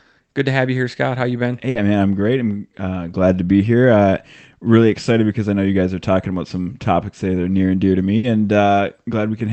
good to have you here, Scott. How you been? Hey, man, I'm great. I'm uh, glad to be here. Uh, really excited because I know you guys are talking about some topics that are near and dear to me, and uh, glad we can